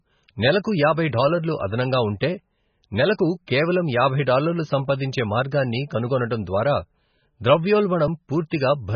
నెలకు యాభై డాలర్లు అదనంగా ఉంటే, నెలకు కేవలం యాభై డాలర్లు సంపాదించే మార్గాన్ని కనుగొనడం ద్వారా ద్రవ్యోల్బణం పూర్తిగా